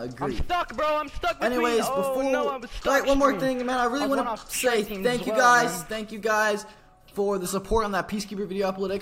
agree. I'm stuck, bro. I'm stuck. Between, Anyways, before, oh, no, I'm stuck. Like one more thing, man. I really want to say thank you, well, thank you guys. Thank you guys for the support on that Peacekeeper video upload. It